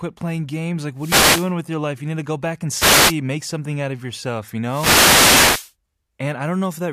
quit playing games like what are you doing with your life you need to go back and study make something out of yourself you know and i don't know if that